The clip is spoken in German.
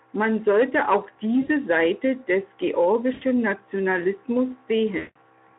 Man sollte auch diese Seite des georgischen Nationalismus sehen.